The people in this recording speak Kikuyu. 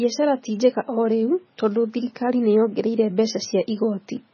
Mbiacara ti njega o rĩu tondũthirikari nĩ yongereire mbeca cia igooti